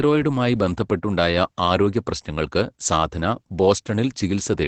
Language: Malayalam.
തൈറോയ്ഡുമായി ബന്ധപ്പെട്ടുണ്ടായ ആരോഗ്യപ്രശ്നങ്ങൾക്ക് സാധന, ബോസ്റ്റണിൽ ചികിത്സ